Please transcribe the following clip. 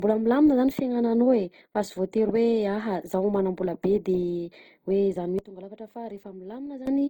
mbola milamina zany fiainananao e fa sy voatery hoe aha zaho manambola be de hoe zany mi tonga lafatra fa refa milamina zany